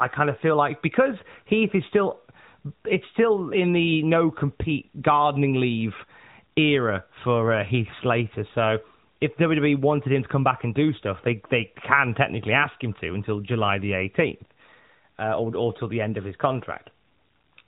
I kind of feel like because Heath is still, it's still in the no compete gardening leave era for uh, Heath Slater. So if WWE wanted him to come back and do stuff, they they can technically ask him to until July the 18th uh, or, or till the end of his contract.